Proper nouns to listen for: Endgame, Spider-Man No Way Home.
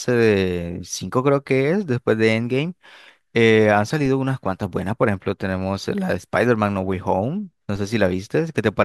de 5 creo que es, después de Endgame, eh, han salido unas cuantas buenas, por ejemplo tenemos la de Spider-Man No Way Home, no sé si la viste, ¿qué te